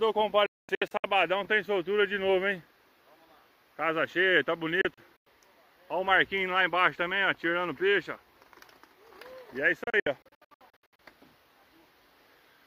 comparecer, sabadão tem soltura de novo, hein? Casa cheia, tá bonito. Olha o Marquinho lá embaixo também, ó, tirando peixe, ó. E é isso aí, ó.